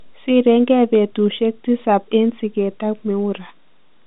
Sirengei betusiek tisab en sigeet ak Miura.